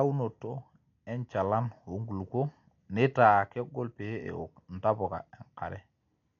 elaunoto enchalan oo nkulupuok neitaa kegol pee eouk intapuka enkare